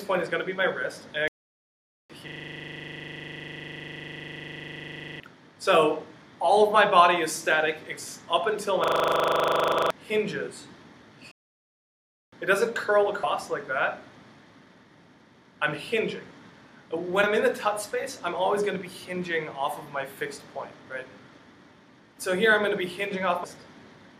point is going to be my wrist, and I to So all of my body is static up until my hinges here, It doesn't curl across like that. I'm hinging. When I'm in the tut space, I'm always going to be hinging off of my fixed point, right? So here I'm going to be hinging off wrist.